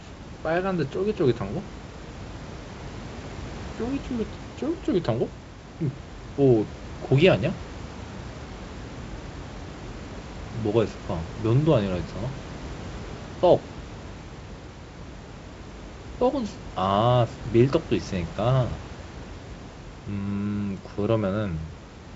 빨간데 쫄깃쫄깃한 거? 쫄깃쫄깃 쫄깃쫄깃한 거? 음, 뭐 고기 아니야? 뭐가 있을까? 면도 아니라 했잖아. 떡. 떡은 수- 아 밀떡도 있으니까. 음 그러면은